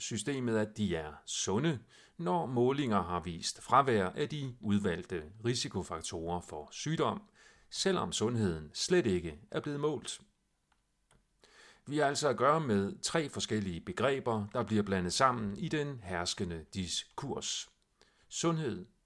at de er sunde, når målinger har vist fravær af de udvalgte risikofaktorer for sygdom, selvom sundheden slet ikke er blevet målt. Vi har altså at gøre med tre forskellige begreber, der bliver blandet sammen i den herskende diskurs. Sundhed,